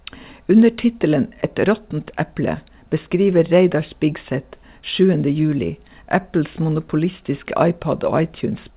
Under tittelen "Et råttent eple" beskriver Reidar Spigseth 7. juli Apples monopolistiske iPod- og